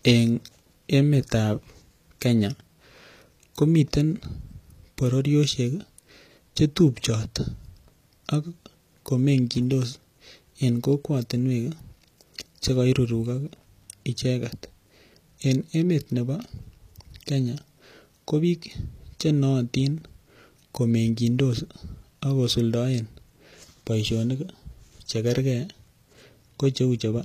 Eng emetab kenya komiten bororiosiek chetupchot akomengyindos en kokwotinwek chekoirurukok icheket, en emet nebo kenya ko biik chenootin komengyindos akosuldoen boisionik chekerkee ko cheu chebo